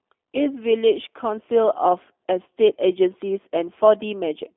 East Village Council of Estate Agencies and Four D Magix